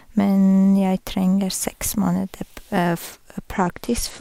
Men jeg trenger seks måneder p f praksis